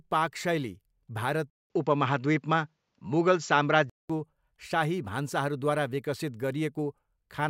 पाकशैली भारतीय उपमहाद्वीपमा मुगल साम्राज्यको शाही भान्साहरूद्वारा विकसित गरिएको खाना